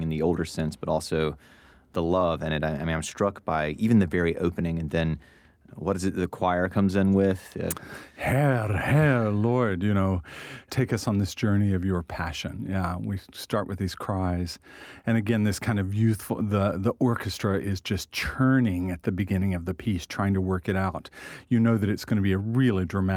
in the older sense, but also the love in it. I, I mean, I'm struck by even the very opening and then what is it the choir comes in with? Uh, Herr, Herr, Lord, you know, take us on this journey of your passion. Yeah, we start with these cries. And again, this kind of youthful, the, the orchestra is just churning at the beginning of the piece, trying to work it out. You know that it's going to be a really dramatic